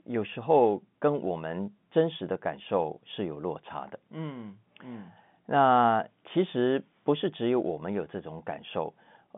有时候跟我们真实的感受是有落差的。嗯嗯，那其实不是只有我们有这种感受。